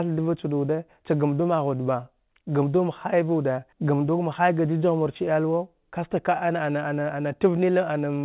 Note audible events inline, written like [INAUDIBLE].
dva chud wude cha gamdu mayha wud ba gamdu mahaiva wude gamdu mation ga jijagh mut cha iyalwa kosta ka’a [HESITATION] an a tav nil anam